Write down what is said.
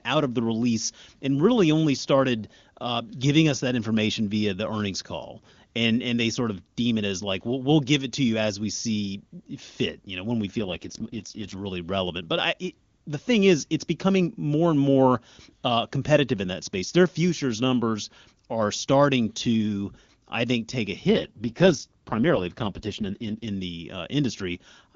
out of the release and really only started uh, giving us that information via the earnings call and and they sort of deem it as like we'll, we'll give it to you as we see fit. You know, when we feel like it's it's it's really relevant. But I. It, the thing is, it's becoming more and more uh, competitive in that space. Their futures numbers are starting to, I think, take a hit because primarily of competition in in, in the uh, industry.